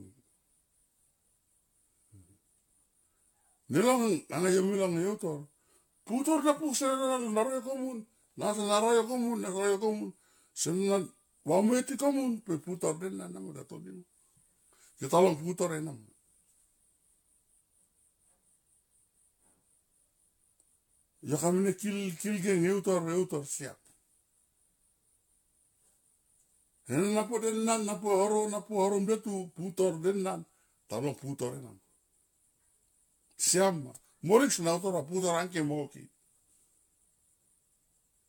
nelong anga yo me long e eutor. Putor depuk sere na role komun nanga sona roie komun na koyo komun sone na vamuoeti komun per putor denan ena ma yo ta toni. Ma yo ta long putor ena ma. Yo kame ne kil kil gen e utor, utor siam, sene na podenan na po horo na po horom nde tu putor denan, ta uma putor ena ma. Siam morik sona utor va putor angke mo ke,